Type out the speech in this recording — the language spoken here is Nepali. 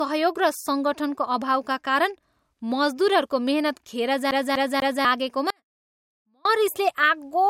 सहयोग र सङ्गठनको अभावका कारण मजदुरहरूको मेहनत खेर जान लागेकोमा रिसले आगो